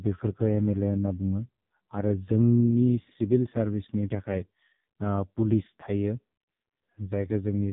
इबि फर्के म्ल नबुन्ग, अर जिन्ग्नि चिविल् सेर्विचे नि अकै पोलिस् ऐअ, जहिक जिन्ग्नि